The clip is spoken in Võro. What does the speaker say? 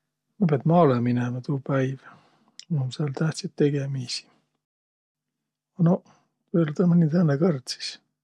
ma anna tuu, tähendäs, ma otsi säält rahakotist määnestki nimme, telefoninummõrd, proovi sinnäq kõlistaq.